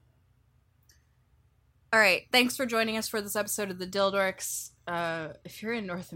All right. Thanks for joining us for this episode of the Dildorks. Uh, if you're in North